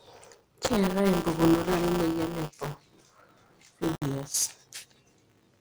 keetae pukunoto are emoyian e porphyrias.